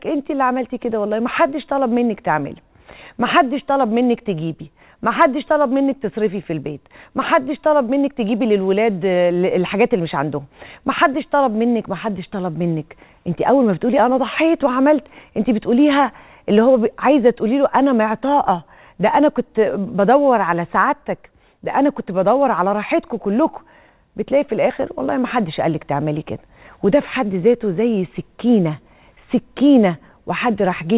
انت اللي عملتي كده والله ما حدش طلب منك تعملي ما حدش طلب منك تجيبي ما حدش طلب منك تصرفي في البيت ما حدش طلب منك تجيبي للولاد الحاجات اللي مش عندهم ما حدش طلب منك ما حدش طلب منك انت اول ما بتقولي انا ضحيت وعملت انت بتقوليها اللي هو عايزه تقولي له انا معطاءه ده انا كنت بدور على سعادتك ده انا كنت بدور على راحتكم كلكم بتلاقي في الاخر والله ما حدش قال لك تعملي كده وده في حد ذاته زي سكينه سكينه وحد راح جه